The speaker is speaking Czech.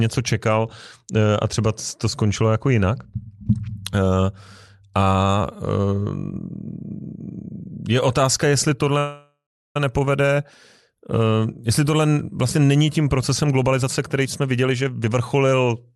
něco čekal eh, a třeba to skončilo jako jinak. Eh, a eh, je otázka, jestli tohle nepovede Uh, jestli tohle vlastně není tím procesem globalizace, který jsme viděli, že vyvrcholil